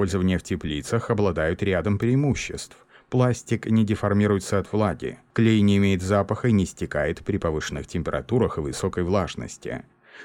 использования в теплицах, обладают рядом преимуществ. Пластик не деформируется от влаги, клей не имеет запаха и не стекает при повышенных температурах и высокой влажности.